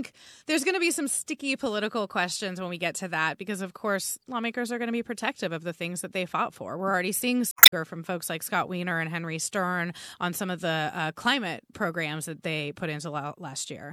there's going to be some sticky political questions when we get to that, because of course, lawmakers are going to be protective of the things that they fought for. We're already seeing anger from folks like Scott Wiener and Henry Stern on some of the uh, climate programs that they put into law last year.